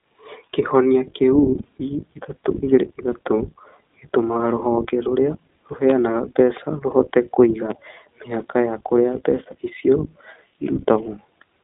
Kĩhonia kĩu E323 gĩtũmaga rũhonge rũrĩa rũheanaga mbeca rũhote kũiga mĩhaka ya kũrĩa mbeca icio irutagwo.